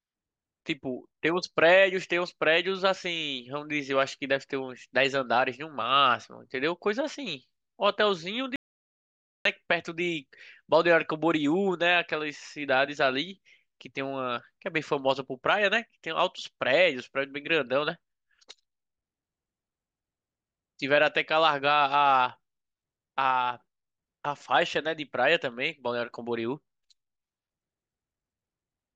Tipo, tem uns prédios, tem uns prédios assim, vamos dizer, eu acho que deve ter uns 10 andares no máximo, entendeu? Coisa assim. Um hotelzinho de né? Perto de Balneário Camboriú, né? Aquelas cidades ali que tem uma. que é bem famosa por praia, né? Que tem altos prédios, prédio bem grandão, né? Tiveram até que alargar a. a A faixa, né, de praia também, Balneário Camboriú.